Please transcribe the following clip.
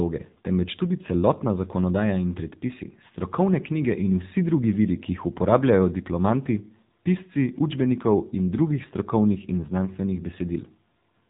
naloge, temveč tudi celotna zakonodaja in predpisi, strokovne knjige in vsi drugi viri, ki jih uporabljajo diplomanti, pisci učbenikov in drugih strokovnih in znanstvenih besedil.